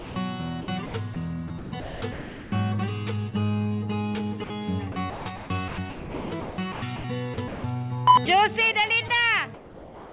Susi, dali na!